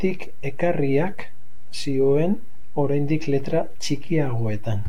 ekarriak zioen oraindik letra txikiagoetan.